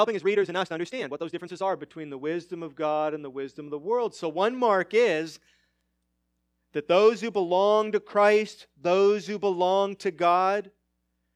helping his readers and us to understand what those differences are between the wisdom of God and the wisdom of the world. So, one mark is that those who belong to Christ, those who belong to God,